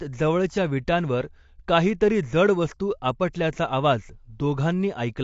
जवळच्या विटांवर काहीतरी जडवस्तू आपटल्याचा आवाज दोघांनी ऐकला.